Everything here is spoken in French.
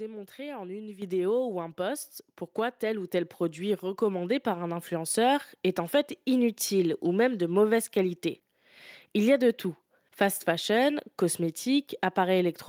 démontrer en une vidéo ou un post pourquoi tel ou tel produit recommandé par un influenceur est en fait inutile ou même de mauvaise qualité. Il y a de tout fast fashion, cosmétiques, appareils